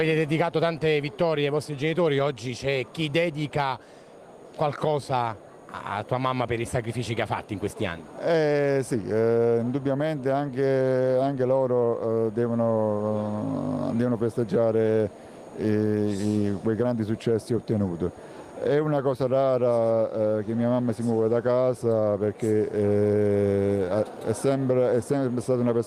Avete dedicato tante vittorie ai vostri genitori, oggi c'è chi dedica qualcosa a tua mamma per i sacrifici che ha fatto in questi anni? Eh, sì, eh, indubbiamente anche, anche loro eh, devono, devono, festeggiare i, eh, i, quei grandi successi ottenuti. È una cosa rara eh, che mia mamma si muova da casa perché è sempre, è sempre stata una